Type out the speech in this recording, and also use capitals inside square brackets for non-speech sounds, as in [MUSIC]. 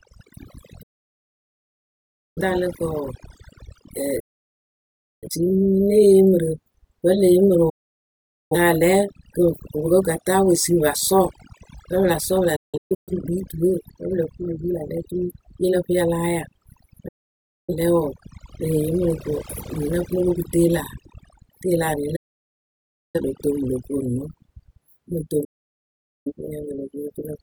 taa rɨlǝ kǝǝwǝ wɔɔ [UNINTELLIGIBLE] ne yee mɨ rɨ vǝ́ le yee mɨ rɨ lah lɛ kɨ pɨ ŋ ko ga taa wesiwǝ pa sɔɔ vǝ́ pɨ la sɔɔ pɨ la lɛ kɨ pɨ fɨ pɨ kpii tuwe vǝ́ pɨ lǝ fɨ pɨ le kpii pɨ la lɛ oturu yɨwe lǝ fɨ ya láa yaa, vǝ́ lɛ wɔɔ leh yee mɨ rɨ ko enɨ we lǝ fɨ lo ko kuŋ teelayǝ teelaa enɨ we lo toomu lo koonu mɨ Lo toomu fɨ nyaŋrǝ lo ku mɨ oturu nǝ